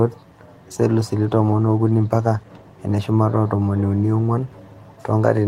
selisiusi tomon ookuni mpaka eneshumata etomoni uni oongwan too nkatitin